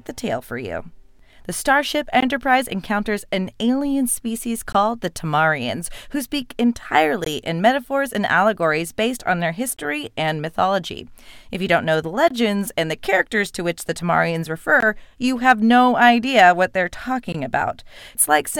the tale for you. The Starship Enterprise encounters an alien species called the Tamarians, who speak entirely in metaphors and allegories based on their history and mythology. If you don't know the legends and the characters to which the Tamarians refer, you have no idea what they're talking about. It's like